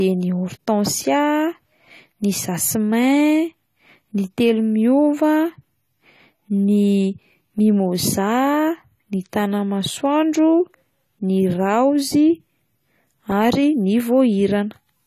de ny hortensia, ny jasmin, ny telomiova, ny mimôza, ny tanamasoandro, ny raozy ary ny voahirana.